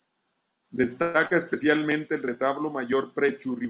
Destaca especialmente el retablo mayor